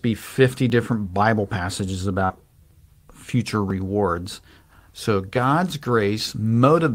be 50 different Bible passages about future rewards. So God's grace motivates